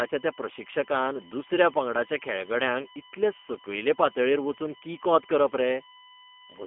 त्या प्रशिक्षकान दुसऱ्या पंगडाच्या खेळगड्यांक इतले सकयले पातळेर वचून किकोंत करप रे?